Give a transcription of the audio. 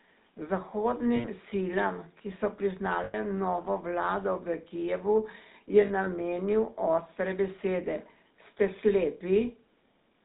Zahodnim silam, ki so priznale novo vlado v Kijevu, je namenil ostre besede: "Ste slepi?